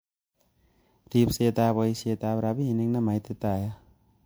Ribset ak boisietab rabinik ne maititaat.